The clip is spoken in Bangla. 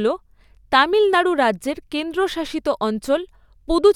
তামিলনাড়ু রাজ্যের কেন্দ্রশাসিত অঞ্চল